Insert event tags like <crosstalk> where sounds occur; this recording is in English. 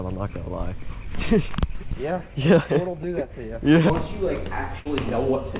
I'm not gonna lie. <laughs> yeah. Yeah. It'll do that for you. Yeah. Once you like actually know what to